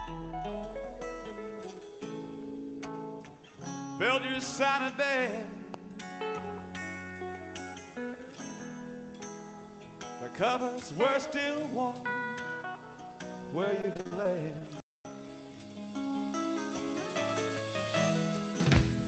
Felt your side of bed. The covers were still warm where you've been laying.